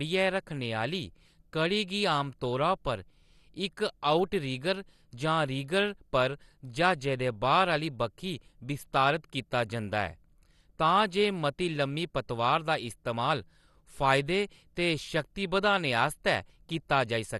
फड़ियै रक्खने आह्‌‌‌ली कड़ी गी आमतौरा पर इक आउटरिगर जां रिगर पर ज्हाजै दे बाह्‌‌र आह्‌‌‌‌‌‌ली बक्खी विस्तारत कीता जंदा ऐ तां जे मती लम्मी पतवार दा इस्तेमाल फायदे ते शक्ति बधाने आस्तै कीता जाई